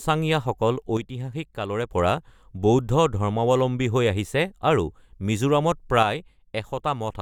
তানচাংয়াসকল ঐতিহাসিক কালৰে পৰা বৌদ্ধ ধৰ্মাৱলম্বী হৈ আহিছে আৰু মিজোৰামত প্ৰায় এশটা মঠ